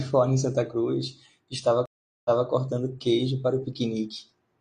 Califórnia Santa Cruz estava cortando queijo para o piquenique.